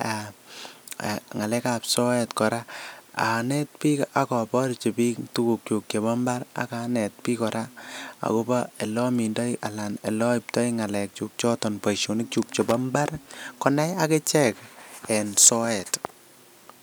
ngalek ab soet kora anet biik ak aborchi biik tugukyuk chebo imbar ak anet biik kora agobo olomindoi anan olaiptoi ngakekyuk choton boisionikyuk chebo imbar, konai ak ichek en soet.